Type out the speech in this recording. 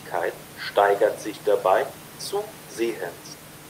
steigert sich dabei zusehends.